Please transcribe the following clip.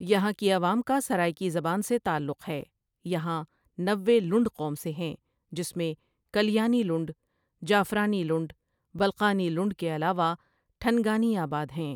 یہاں کی عوام کا سرائیکی زبان سے تعلق ہے یہاں نوے لنڈ قوم سے ہیں جسمیں کلیانی لنڈ جعفرانی لنڈ بلقانی لنڈ کے علاوہ ٹھنگانی آباد ہیں ۔